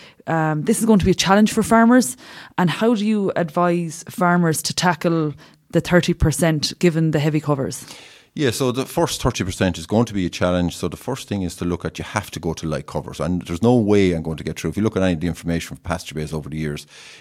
um, this is going to be a challenge for farmers. And how do you advise farmers to tackle the 30% given the heavy covers? Yeah, so the first 30% is going to be a challenge. So the first thing is to look at you have to go to light covers. And there's no way I'm going to get through. If you look at any of the information from PastureBase over the years,